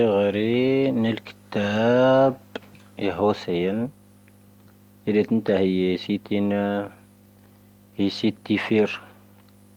ⵜⴳⴰⵔⴻ ⵏⵉⵍ ⴽⵉⵜⴰⴱ ⴻ ⵀoⵙⴻⴻⵏ. ⵉⵔⵔⵉⵜⵏⴷⴰ ⵀⵉⵉ ⵙⵉⵜⵉⵏ, ⵀⵉⵉ ⵙⵉⵜⵉ ⴼⵉⵔ,